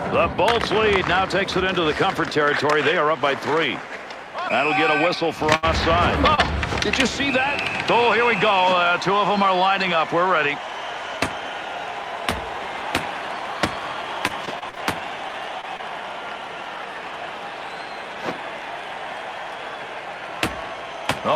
The Bolts lead now takes it into the comfort territory. They are up by three. That'll get a whistle for offside. Oh, did you see that? Oh, here we go. Uh, two of them are lining up. We're ready. Oh,